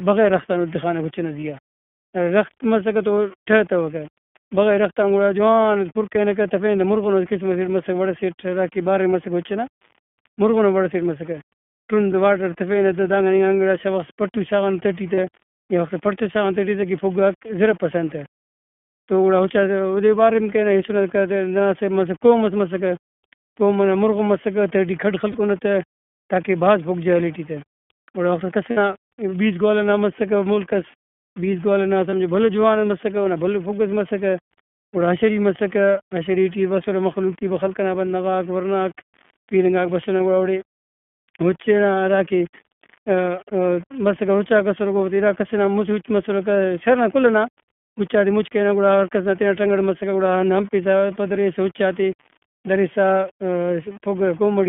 بغیر رختان اودے تخانہ اُچ ئنا زیہارخت مسکہ تو ٹہتوکہ بغیر رختان گڑا جوان اودے پُر کرینکہ تفینہ تہ مُرغنو اسہ قسم سیٹ مسکہ وڑسیٹ ہراکہ باریم مسکہ اُچ ئنا مُرغنو وڑ ئسے اٹ مسکہ ۔ڈرندو وارڈر اٹ تفینہ تہ دانگان اینگان گڑاس چا وخت پٹوس شاغانہ تہٹی تہ یا وختس پڑچس شاغانہ تہٹی تہ کہ پُھگاک زرپس ایہان تہ تو گڑا اُچا اودے باریم کرینہ ہیسُنکہ ننا اسہ انت مسکہ کوم ئس مسکہ کوم نن مُرغن مسکہ تہٹی کھڈ خلکنہ تہ تاکہ بھاز پُھگ جاگہ ہلے ٹی تہ گڑا وختس کس ئنا بیس گوالہ مسکہ مُلک ئس بیس گوالہ نا سمجھو بھلو جوہان ئس مسکہ اونا بھلو پُھگ ئس مسکہ گڑا اشری مسکہ اشری ٹی بسرہ مخلوق تیبہ خلق ئنا بندغاک ورناک پیرنگاک بسنہ گڑا اوڑے اُچ ئنا ہراکہ مسکہ اُچاک اسرکہ اوفتے اِرا کس ئنا مُچہ اُچ مسرکہ شار ئنا کُل ئنا اُچاتے مُچ کرینہ گڑا ہرکس نا تینا ٹرنگڑ مسکہ گڑا ہندا ہنپسا پدریسا اُچاتے درسا پُھگ کوم ٹی